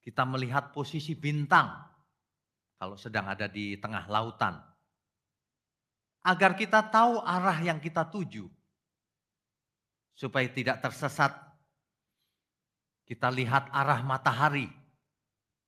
Kita melihat posisi bintang kalau sedang ada di tengah lautan agar kita tahu arah yang kita tuju, supaya tidak tersesat. Kita lihat arah matahari,